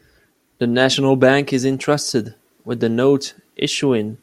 The National Bank is entrusted with the note-issuing